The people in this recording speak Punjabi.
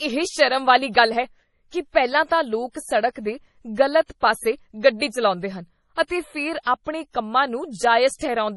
ਇਹ ਸ਼ਰਮ ਵਾਲੀ ਗੱਲ ਹੈ ਕੀ ਪਹਿਲਾਂ ਤਾਂ ਲੋਕ ਸੜਕ ਦੇ ਗਲਤ ਪਾਸੇ ਗੱਡੀ ਚੱਲਾਉਂਦੇ ਹਨ ਅਤੇ ਫਿਰ ਆਪਣੇ ਕੰਮਾਂ ਨੂੰ ਜਾਇਜ਼ ਠਹਿਰਾਉਂਦੇ